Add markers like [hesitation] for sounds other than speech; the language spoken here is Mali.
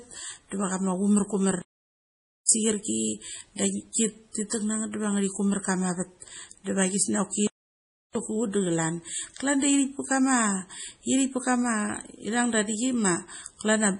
deva chama chumar chumar. sechiareke, da [unintelligible] tehtra nget deva [unintelligible] teth chumar chama vath, deva chesnga ochirek dochu uth da kahe. Klan da lerek pe chama ierek [hesitation] irang da de chia ma klan chia.